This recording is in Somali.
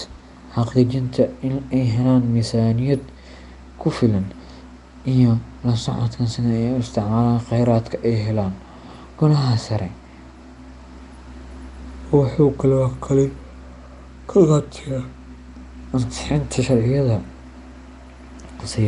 xaqiijinta in ay helaan miisaaniyad ku filan, iyo la socodka sida ay u isticmaalaan kheyraadka ay helaan. Golaha Sare wuxuu kaloo kaalin ka qaataa ansixinta sharciyada khuseeya